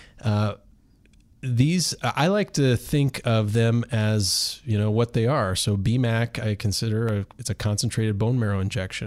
Uh, these I like to think of them as you know what they are. So BMAC I consider a, it's a concentrated bone marrow injection.